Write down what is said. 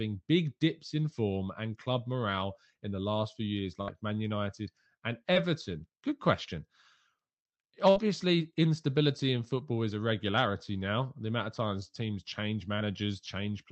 having big dips in form and club morale in the last few years, like Man United and Everton? Good question obviously instability in football is a regularity now the amount of times teams change managers change